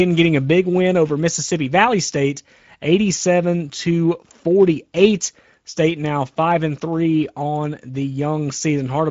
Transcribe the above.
getting a big win over Mississippi Valley State 87 to 48. State now five and three on the young season. Hard to